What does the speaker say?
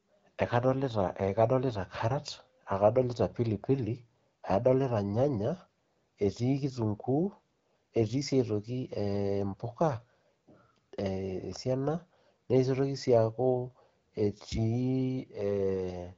ekadolita karat adolita pilipili adolita ilnyanya, etii kitunkuu etii sii aitoki impuka esiana nitoki sii aaku, etii